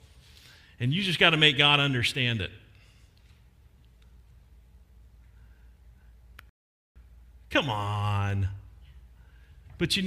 and you just got to make God understand it. Come on. But you